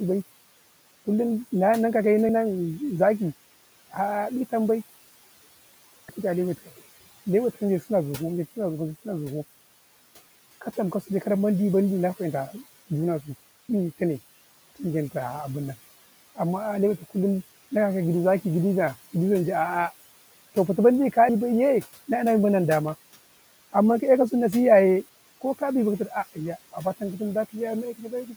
bay, kullum nar nan ka kaye gidi nan zaki aaah bitam bay, kuti a lewai tuka bay, lewe tukau zab suna a zikau, zabsuna a zikau, kattam kasi, di kau mendi na fahimta juna su ɗi tane tin gye ta abu nan, amman lewetu ku kullum na kakau gidi zaki gidi yaa, gidi, zanje a to fati mendi ka bay yee, na ina men mendi naa dama, amma ka eh kasu nasi ya yee, ko kabii tumi da kica bay, mu eh kice, ai kica